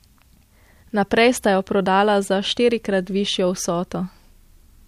Naprej sta jo prodala za štirikrat višjo vsoto.